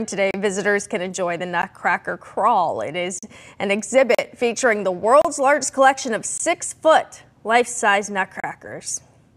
today, visitors can enjoy the Nutcracker Crawl. It is an exhibit featuring the world's largest collection of six-foot life-size nutcrackers.